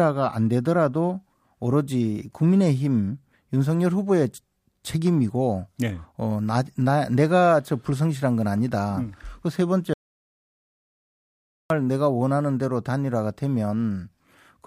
안 되더라도 오로지 국민의힘 윤석열 후보의 책임이고 네. 어나 나 내가 저 불성실한 건 아니다. 음. 그세 번째 정말 내가 원하는 대로 단일화가 되면